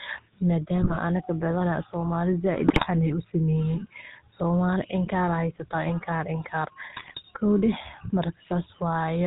noqon